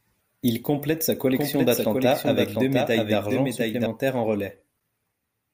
Il complète sa collection d'Atlanta avec deux médailles d’argent supplémentaires en relais.